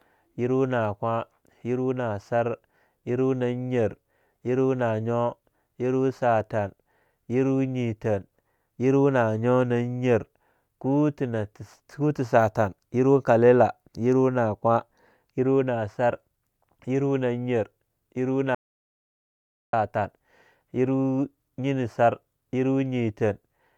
yerwa nakwa, yerwa nasar, yerwa nanyar, yerwa nanyo, yerwa satan, yerwah nyethan, yerwan nanyo nanyir, kota nat.. kuta satan yerwa kalewa, yerwa nakwa, yerwa nasar, yerwa nanyir yerwa satan, yerwa nanyir nasar, yerwa nyethan,